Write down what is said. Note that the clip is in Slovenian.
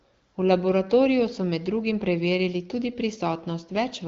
V laboratoriju so med drugim preverili tudi prisotnost več